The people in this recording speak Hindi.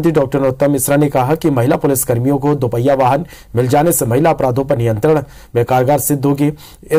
मंत्री डॉक्टर नरोत्तम मिश्रा ने कहा कि महिला पुलिस कर्मियों को दोपहिया वाहन मिल जाने से महिला अपराधों पर नियंत्रण वे कारगर सिद्ध होगी